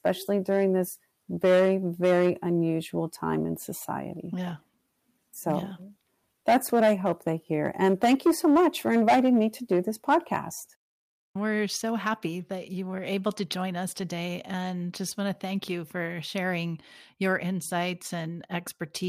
especially during this very, very unusual time in society. Yeah. So yeah. that's what I hope they hear. And thank you so much for inviting me to do this podcast. We're so happy that you were able to join us today and just want to thank you for sharing your insights and expertise.